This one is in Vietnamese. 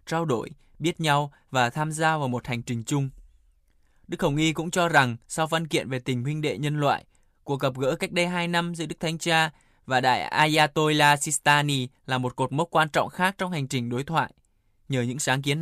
trao đổi, biết nhau và tham gia vào một hành trình chung. Đức Hồng Y cũng cho rằng sau văn kiện về tình huynh đệ nhân loại, cuộc gặp gỡ cách đây 2 năm giữa Đức Thánh Cha và Đại Ayatollah Sistani là một cột mốc quan trọng khác trong hành trình đối thoại. Nhờ những sáng kiến